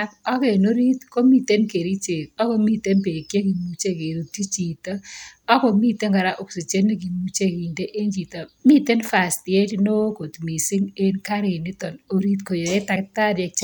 ak en oriit komiten kerichek akomiten beek chekerutyin chito akomiten kora oxygen chekindoi chito, miten first aid newoon kot mising en kariniton orit koyoe takitariek